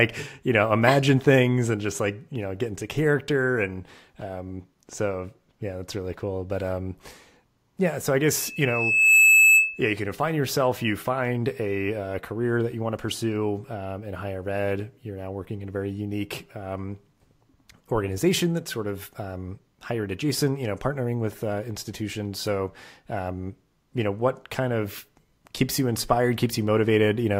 you know imagine things and just like you know get into character and um, so yeah, that's really cool. But um, yeah, so I guess you know yeah, you can find yourself. You find a uh, career that you want to pursue um, in higher ed. You're now working in a very unique um, organization that's sort of um, higher ed adjacent. You know, partnering with uh, institutions. So, um, you know, what kind of keeps you inspired, keeps you motivated? You know,